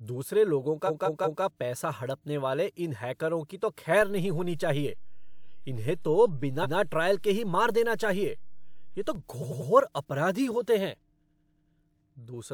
दूसरे लोगों का पैसा हड़पने वाले इन हैकरों की तो खैर नहीं होनी चाहिए, इन्हें तो बिना ट्रायल के ही मार देना चाहिए। ये तो घोर अपराधी होते हैं। दूसरा